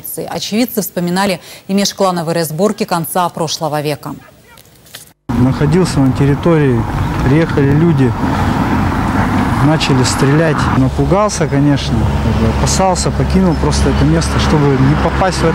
эмоций. Очевидцы вспоминали и межклановые разборки конца прошлого века. Находился на территории, приехали люди, начали стрелять. Напугался, конечно, опасался, покинул просто это место, чтобы не попасть в